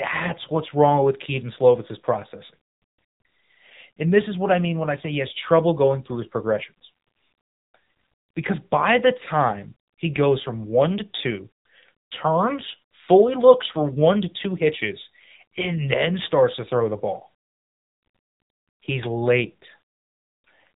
That's what's wrong with Kedon Slovis's processing. And this is what I mean when I say he has trouble going through his progressions. Because by the time he goes from one to two, turns, fully looks for one to two hitches, and then starts to throw the ball, he's late